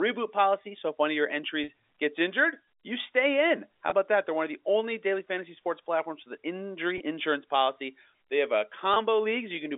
reboot policy, so if one of your entries gets injured, you stay in. How about that? They're one of the only daily fantasy sports platforms with an injury insurance policy they have a uh, combo leagues. You can do